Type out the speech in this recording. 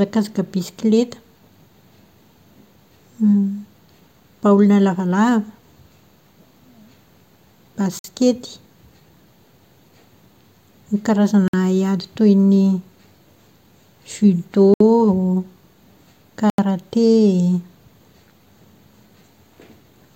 hazakazaka bisikileta, baolina lavalava, basikety, ny karazana haiady toy ny judo, karate.